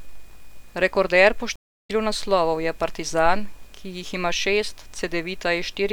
Rekorder po številu naslovov je Partizan, ki jih ima šest, Cedevita je